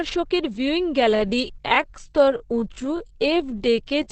দর্শকদের viewing gallery এক স্তর উঁচু এফ ডেকে